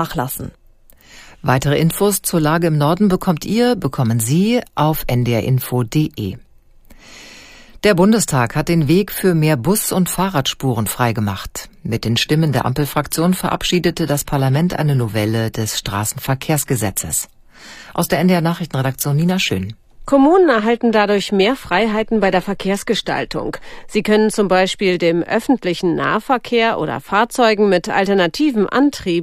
nachlassen. Weitere Infos zur Lage im Norden bekommt ihr, bekommen Sie auf ndrinfo.de. Der Bundestag hat den Weg für mehr Bus- und Fahrradspuren freigemacht. Mit den Stimmen der Ampelfraktion verabschiedete das Parlament eine Novelle des Straßenverkehrsgesetzes. Aus der NDR Nachrichtenredaktion Nina Schön. Kommunen erhalten dadurch mehr Freiheiten bei der Verkehrsgestaltung. Sie können zum Beispiel dem öffentlichen Nahverkehr oder Fahrzeugen mit alternativen Antrieben